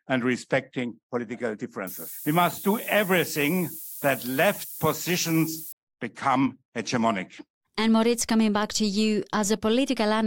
and respecting political differences. We must do everything that left positions become hegemonic. And Maurits, coming back to you as a political